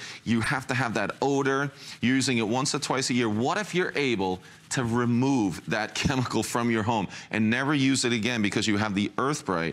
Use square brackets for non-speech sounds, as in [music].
you have to have that odor, you're using it once or twice a year. What if you're able to remove that [laughs] chemical from your home and never use it again because you have the EarthBrite?